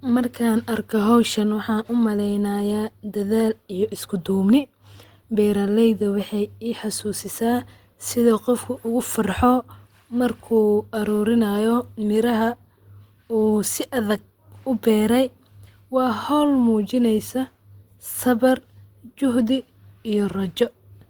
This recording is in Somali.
Markan arko hoshan waxaa u maleynaya dadhal iyo isku dubni beera leyda waxee itusta sithu qofka ugu farxo marku ararurinayo miraha u si adhag uberey waa hol mujineysa sabar juhdi iyo rajo